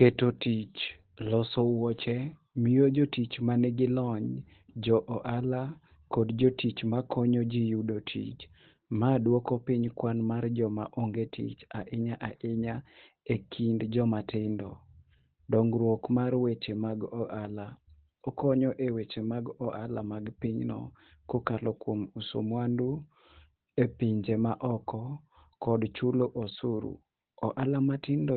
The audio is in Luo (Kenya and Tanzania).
Keto tich loso wuoche, miyo jotich ma ni gi lony, jo ohala kod jotich ma konyo ji yudo tich. Ma konyo ji yudo tich ma dwoko piny kwan mar jo ma onge tich ajhinya ahinya to jo go matindo .Dongruok mar weche mag ohala, okonyo weche mag ohala mar piny no ka okalo kuom uso mwandu e pinje ma moko, kod chulo osuru. Ohala matindo